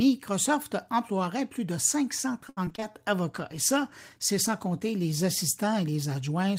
Microsoft emploierait plus de 534 avocats. Et ça, c'est sans compter les assistants et les adjoints,